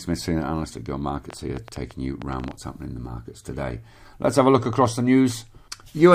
Smith, senior analyst at Go Markets, here taking you around what's happening in the markets today. Let's have a look across the news. US